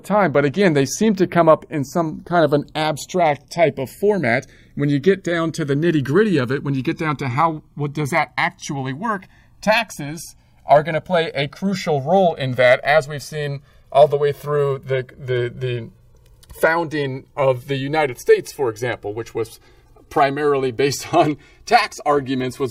time, but again, they seem to come up in some kind of an abstract type of format. When you get down to the nitty gritty of it, when you get down to how what does that actually work, taxes are going to play a crucial role in that, as we've seen all the way through the, the, the founding of the United States, for example, which was primarily based on tax arguments, was